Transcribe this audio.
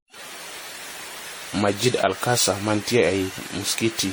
Masjid Al-Aqsa manitie ei Maskiti